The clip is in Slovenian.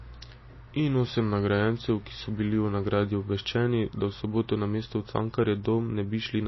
In osem nagrajencev, ki so bili o nagradi obveščeni, da v soboto namesto v Cankarjev dom ne bi šli